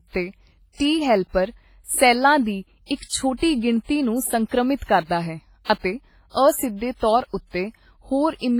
ਉੱਤੇ T helper ਸੈੱਲਾਂ ਦੀ ਇੱਕ ਛੋਟੀ ਗਿਣਤੀ ਨੂੰ ਸੰਕ੍ਰਮਿਤ ਕਰਦਾ ਹੈ, ਅਤੇ ਅਸਿੱਧੇ ਤੌਰ ਉੱਤੇ ਹੋਰ